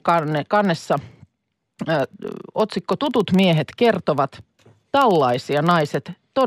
kanne, kannessa ö, otsikko Tutut miehet kertovat, tällaisia naiset